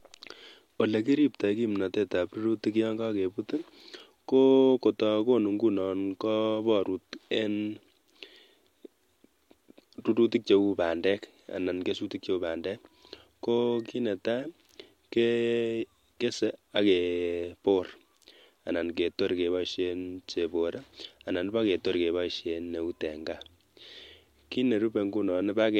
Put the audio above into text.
Olekiribto kimnotetab rurutik yoon kokebut i, ko kotokonu ing'unon koborut en rurutik cheuu bandek anan kesutik cheuu bandek ko kinetaa kekesee akebor ana ketor keboishen chebore anan iboketor keboishen eut en kaa, kiit nerube ing'unon